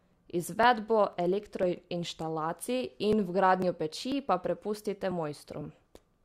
Izvedbo elektroinštalacij in vgradnjo peči pa prepustite mojstrom.